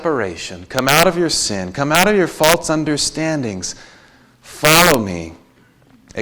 separation. Come out of your sin. Come out of your false understandings. Follow me.